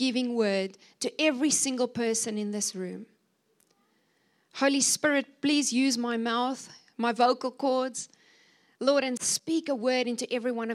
giving word to every single person in this room. Holy Spirit, please use my mouth, my vocal cords, Lord, and speak a word into every one of